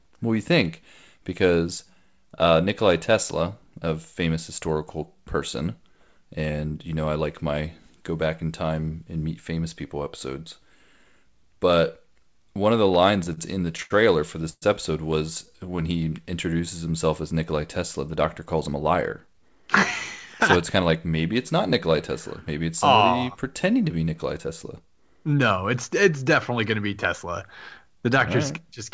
What do you think? Because uh Nikolai Tesla, a famous historical person, and you know, I like my go back in time and meet famous people episodes. But one of the lines that's in the trailer for this episode was when he introduces himself as Nikolai Tesla, the doctor calls him a liar. so it's kind of like maybe it's not Nikolai Tesla. Maybe it's somebody Aww. pretending to be Nikolai Tesla. No, it's it's definitely going to be Tesla. The doctor's right. just